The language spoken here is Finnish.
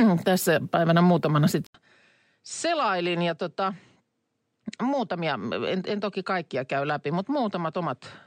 tässä päivänä muutamana sitä selailin ja tota, muutamia, en, en toki kaikkia käy läpi, mutta muutamat omat,